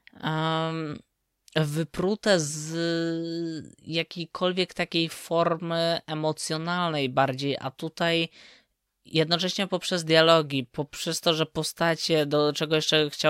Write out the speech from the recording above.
um, wyprute z jakiejkolwiek takiej formy emocjonalnej bardziej, a tutaj jednocześnie poprzez dialogi, poprzez to, że postacie, do czego jeszcze chciałem